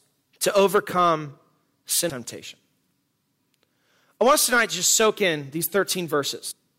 to overcome sinful temptation. I want us tonight to just soak in these 13 verses,